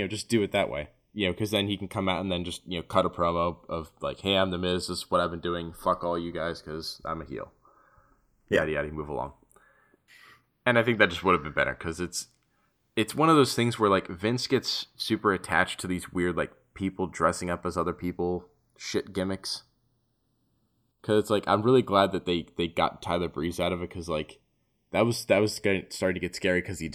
know just do it that way, you know, because then he can come out and then just you know cut a promo of like, hey, I'm the Miz. This is what I've been doing. Fuck all you guys because I'm a heel. Yeah. Yada yada. Move along. And I think that just would have been better because it's it's one of those things where like Vince gets super attached to these weird like people dressing up as other people shit gimmicks. Cause it's like I'm really glad that they they got Tyler Breeze out of it because like that was that was getting, starting to get scary because he